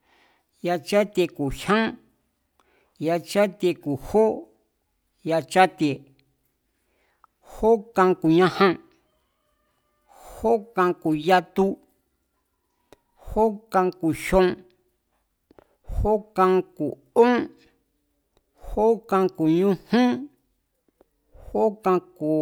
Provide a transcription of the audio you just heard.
yachátie ku̱ jyan, yachátie ku̱ jó, yachátie ku̱ jngu, yachátie, jókan ku̱ ñajan, jókan ku̱ jin, jókan ku̱ yatu, jókan ku̱ jion, jókan ku̱ ón, jókan ku̱ ñujún, jókan ku̱ jyán, jókan ku̱